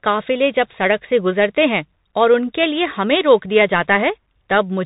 काफिले जब सड़क से गुजरते हैं और उनके लिए हमें रोक दिया जाता है तब